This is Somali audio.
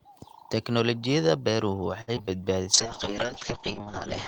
Tignoolajiyada beeruhu waxay badbaadisaa kheyraadka qiimaha leh.